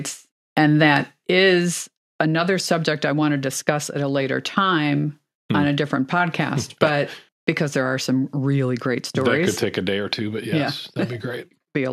and that is another subject I want to discuss at a later time hmm. on a different podcast, but because there are some really great stories. That could take a day or two, but yes, yeah. that'd be great. be a